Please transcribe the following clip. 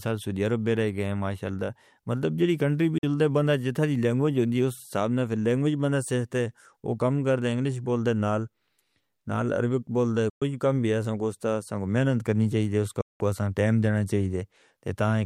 سال سے عرب بھی رہ گئے ہیں ماشاءاللہ۔ مطلب جڑی کنٹری بھی جندہ بندہ جتھاں جڑی لینگویج ہوندی، اس ساتھ میں لینگویج بندہ سیکھتے۔ وہ کم کر دے، انگلیش بول دے نال عربک بول دے۔ کوئی کم بھی ہے، سنگھوستا سنگھوں محنت کرنی چاہی دی۔ اس کم کو سنگھوں ٹائم دینا چاہی دی، تے تاں ہی